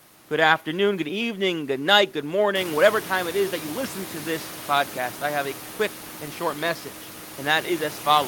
good afternoon, good evening, good night, good morning, whatever time it is that you listen to this podcast, I have a quick and short message, and that is as